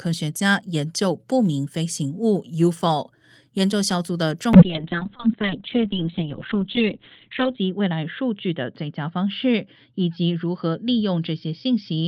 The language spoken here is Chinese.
科学家研究不明飞行物 （UFO）。研究小组的重点将放在确定现有数据、收集未来数据的最佳方式，以及如何利用这些信息